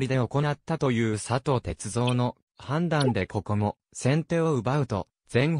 りで行ったという佐藤哲造の判断でここも先手を奪うと、前